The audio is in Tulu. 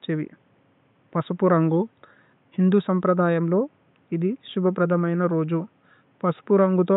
വഛേവി। പസുപു രന്ഗു ഹിന്ദു സമ്പ്രദയമ്ലോ ഇഥി। ശുഭ പ്രദമയേന രോജു പസുപു രന്ഗു। തോ